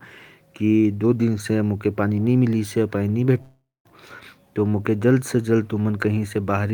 यहां दो दिन से पानी नहीं आया है। और इसका निराकरण अगर जल्द से जल्द नहीं किया गया, तो मैं आपकी शिकायत ऊपर के अधिकारियों से करूंगा। तो, कृपया जल्द से जल्द मेरे